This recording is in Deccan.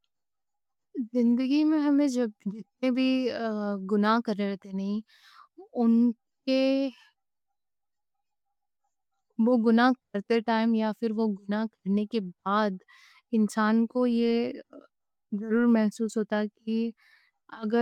زندگی میں ہمیں جب جتنے بھی گناہ کر رہے تھے، نہیں، ان کے وہ گناہ۔ کرتے ٹائم یا پھر وہ گناہ کرنے کے بعد انسان کو یہ ضرور محسوس ہوتا کہ اگر